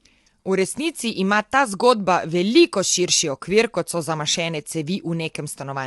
V resnici ima ta zgodba veliko širši okvir, kot so zamašene cevi v nekem